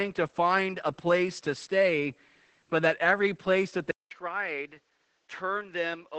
to find a place to stay, but that every place that they tried turned them